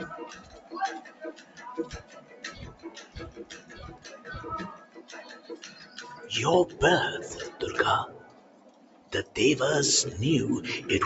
The Devas knew it